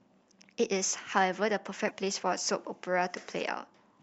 it is however the perfect place for a soap opera to play out